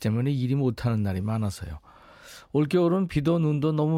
때문에 일이 못하는 날이 많아서요. 올겨울은 비도 눈도 너무